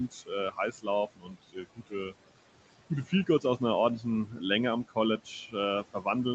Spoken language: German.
gut äh, heiß laufen und äh, gute, gute Field Goals aus einer ordentlichen Länge am College äh, verwandeln.